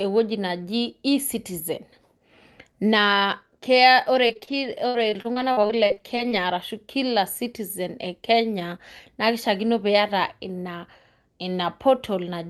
ewoji naji E-citizen naa ore iltunganak pookin le Kenya arashu kila citizen e Kenya naishaakino niata ina portal naji